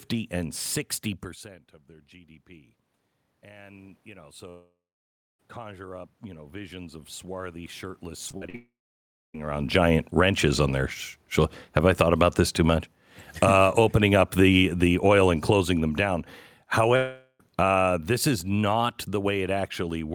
50 and 60 percent of their GDP. And, you know, so conjure up, you know, visions of swarthy, shirtless, sweaty around giant wrenches on their. Sh- sh- have I thought about this too much? Uh, opening up the, the oil and closing them down. However, uh, this is not the way it actually